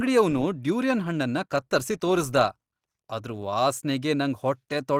ಅಂಗ್ಡಿಯವ್ನು durian ಹಣ್ಣನ್ನ ಕತ್ತರ್ಸಿ ತೋರ್ಸ್ದ, ಅದ್ರ್ ವಾಸ್ನೆಗೇ ನಂಗ್ ಹೊಟ್ಟೆ